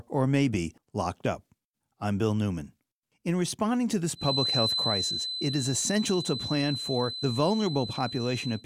or may be locked up. I'm Bill Newman. In responding to this public health crisis, it is essential to plan for the vulnerable population of